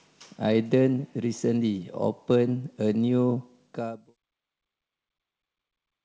Aidan recently opened a new Carbonara Restaurant